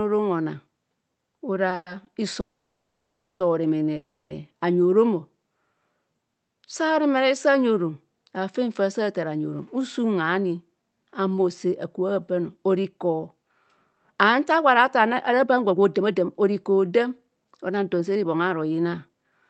orom honanv ora hiso oremene anyi orom sa o oremene hiso anyi orom osa unhaani a humor bhose akubha aban o ora ikor and nta agwo ara athaani ara ban gwa gwe oda aadam ora iko hodam don seree ibonga haroyine